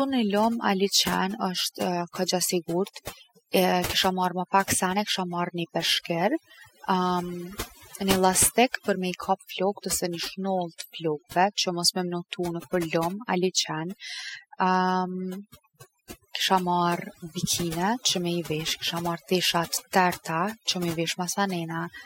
ni lumë a liqen osht kogja sigurt. kisha marr ma pak sene, kisha marr ni peshkir ni llastik për me i kap flokt ose ni shnoll t’flokve, që mos me m’notu nëpër lum a liqen. Kisha marr bikine që me i vesh, kisha t’terta që mi vesh masanena.